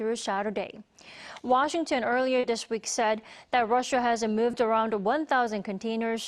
through Saturday. Washington earlier this week said that Russia has moved around 1,000 containers,